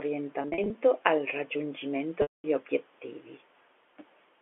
orientamento al raggiungimento degli obiettivi.